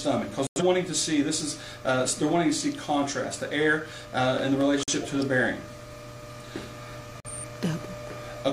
stomach because wanting to see this is uh, they're wanting to see contrast, the air uh, and the relationship to the barium. Double.